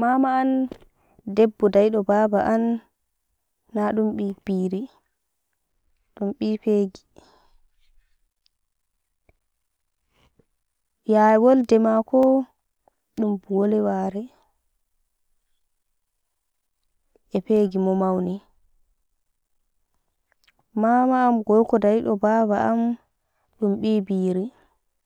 Mama an debbo daido baba am naɗum bi- biri, ɗum bi fegi, ya wolde mako ɗum boleware e fegi mo mauni mama am gorko dodido baba am ɗum bi biri,